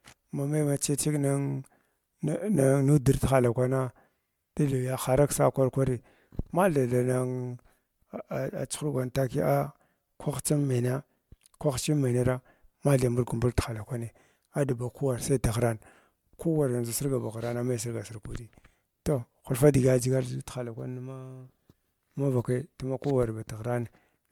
ma mai chiyit chig ning ning nadr tahala kwana ardiʒ hara ksaa kwar kwar kwan ma thai than ma na chuhurgan takiya a kwah tsim menye kwah chin meneyri mathai mulkw mulg tihala kwani aɗba kuwar sai dgharan kuwar ndakwan sirga ba ghrang mai sirga sirg kudiya toh, hulfadigi adʒgar dʒiʒa tihala kwannanma man vakai tuma kuwar badghrana